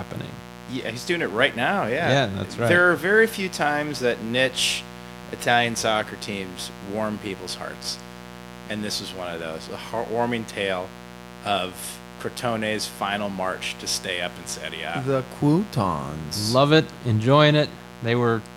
happening. Yeah, he's doing it right now. Yeah. Yeah, that's right. There are very few times that niche Italian soccer teams warm people's hearts and this is one of those a heartwarming tale of Crotone's final march to stay up in Serie The Quotons Love it, enjoying it. They were